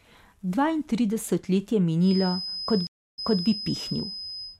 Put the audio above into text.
Dvaintrideset let je minilo, kot bi pihnil.